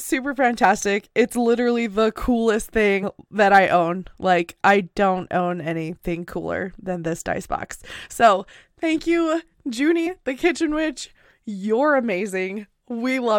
super fantastic. It's literally the coolest thing that I own. Like, I don't own anything cooler than this dice box. So, thank you, Junie, the kitchen witch. You're amazing. We love